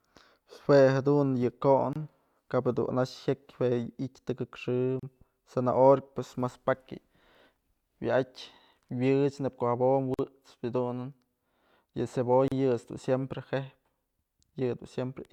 Jue jedun yë kon, kabadu anaxë jyëk jue yë i'ityë tëkëk xë, zanahoria pues mas pakya wa'atyë wëch nëbyë ko'o jabo'om wet's yëdunën yë cebolla yët's dun siemprem jejpë yëdun siemprem